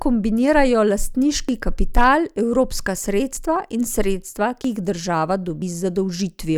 kombinirajo lastniški kapital, evropska sredstva in sredstva, ki jih država dobi z zadolžitvijo.